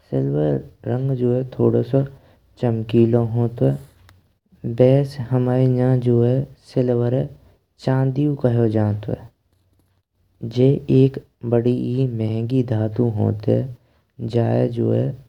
सिल्वर रंग जो है थोड़ो सो चमकीलो होंतुए। बैस ह्मायें नॅ सिल्वरे चांदीयू खायो जाँतुए जे एक बड़ी ही महंगी धातु होन्तेये जाये। जो है